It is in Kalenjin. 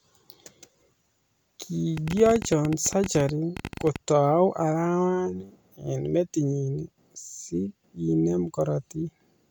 Kikiocho surgery kotou arawani eng metitnyi si kenem korotik